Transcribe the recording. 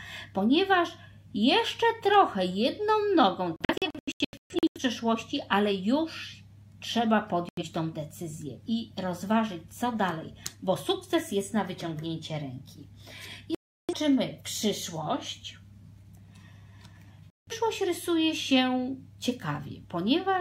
ponieważ jeszcze trochę jedną nogą, tak jakbyście tkwili w przeszłości, ale już trzeba podjąć tą decyzję i rozważyć, co dalej, bo sukces jest na wyciągnięcie ręki. I zobaczymy przyszłość. Przyszłość rysuje się ciekawie, ponieważ